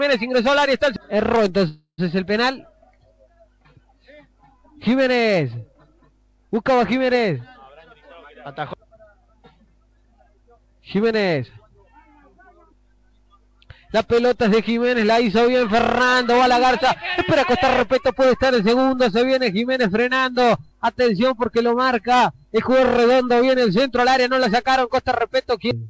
Jiménez, ingresó al área, está el... erró entonces el penal. Jiménez, buscaba Jiménez. Atajó. Jiménez, la pelota es de Jiménez, la hizo bien Fernando, va la Garza. Espera Costa respeto, puede estar el segundo. Se viene Jiménez frenando. Atención porque lo marca. El jugador redondo viene el centro al área, no la sacaron. Costa respeto.